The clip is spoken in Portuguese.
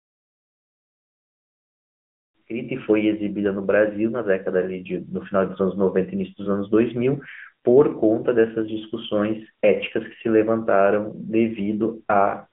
tal. E justamente a novela foi escrita e foi exibida no Brasil na década ali de, no final dos anos 90 e início dos anos 2000 por conta dessas discussões éticas que se levantaram devido a